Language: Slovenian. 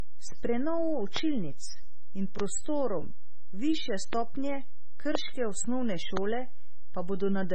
S prenovo učilnic in prostorov višje stopnje krške osnovne šole pa bodo